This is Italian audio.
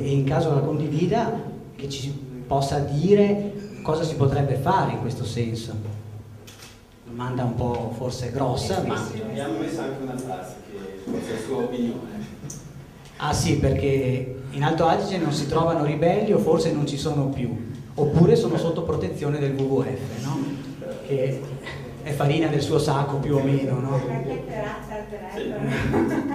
e in caso la condivida che ci possa dire cosa si potrebbe fare in questo senso. Domanda un po' forse grossa, ma... Eh abbiamo messo anche una frase che forse è la sua opinione Ah sì, perché in Alto Adige non si trovano ribelli o forse non ci sono più, oppure sono sotto protezione del WWF, no? che è farina del suo sacco più o meno, no?